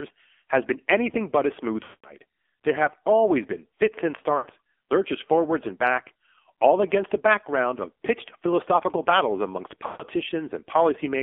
has been anything but a smooth ride. There have always been fits and starts, lurches forwards and back, all against a background of pitched philosophical battles amongst politicians and policymakers